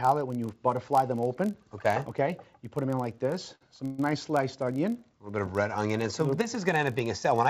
palate when you butterfly them open. Okay. Okay. You put them in like this. Some nice sliced onion. A little bit of red onion. And so this is going to end up being a salad. When I